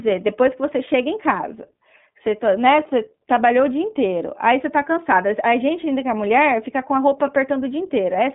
dizer, depois que você chega em casa, você, to- né, você trabalhou o dia inteiro, aí você tá cansada. A gente, ainda que é mulher, fica com a roupa apertando o dia inteiro. É